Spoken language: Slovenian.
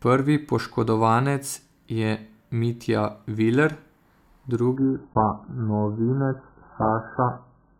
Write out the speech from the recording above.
Prvi poškodovanec je Mitja Viler, drugi pa novinec Saša